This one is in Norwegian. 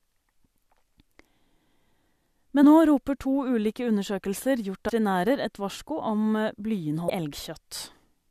Men nå roper to ulike undersøkelser gjort veterinærer et varsku om blyinnholdet i elgkjøtt.